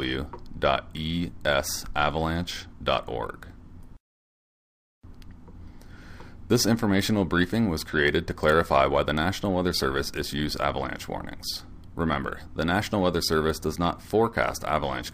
This informational briefing was created to clarify why the National Weather Service issues avalanche warnings. Remember, the National Weather Service does not forecast avalanche